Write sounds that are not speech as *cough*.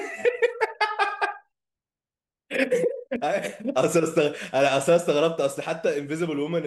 *laughs* اصل استغ... انا اصل استغربت اصل حتى انفيزبل وومن